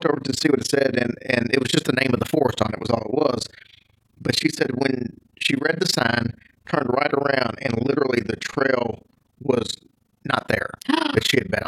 over to see what it said and, and it was just the name of the forest on it was all it was. But she said when she read the sign, turned right around and literally the trail was not there that she had been